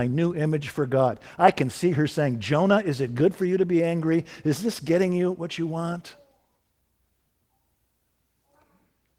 new image for God. I can see her saying, Jonah, is it good for you to be angry? Is this getting you what you want?